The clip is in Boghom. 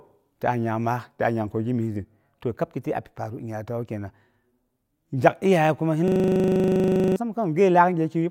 taa nyong maas ta nyang kəi gi myes zin. To kab ti a bi faru an nyingja tawu kenan. Gyak iyaye kuma sin, sin kam giyi lak man gyekiwu sɨn